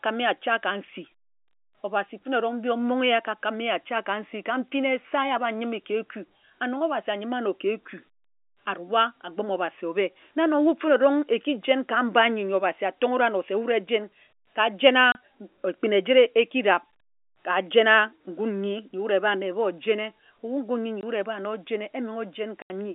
ye acha ka nsi obhasi fene eron̄g mbi omon ge ye okakam ye achā ka nsi ka mfin esa ye aba yimi ka eku anok obhasi ānyime áno ka éku aruá akpime obhasi ȯbe na nga wud fene eron̄g eki jen ka mba nyi-nyi obhasi atonge wud ano se wud ejen ka jen a ekpin ejire eki rab ka jen a ngun nyi wud eb ano ebae ojene ebu nkun n̄yi wud éba áno oyene emenghe ojen ka ányi